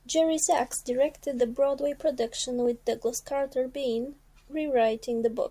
Jerry Zaks directed the Broadway production with Douglas Carter Beane rewriting the book.